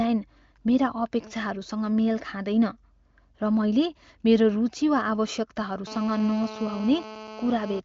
design मेरा अपेक्षाहरूसँग मेल खाँदैन, र मैले मेरो रुचि वा आवश्यकताहरूसँग नसुहाउने कुरा